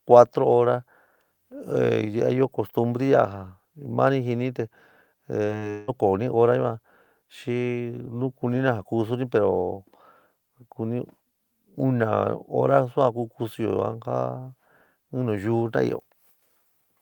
cuatro hora ya ɨó costumbri ya'a jaa máni jɨni te nuún- koni hora yuan xi ni kunini ja kúsuni pero kuni uúna hora suan ku kusuyo ja nu yuú taányo.